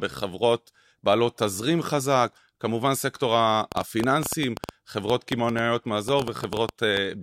בחברות בעלות תזרים חזק, כמובן סקטור הפיננסים, חברות קמעונאיות מאזור וחברות uh,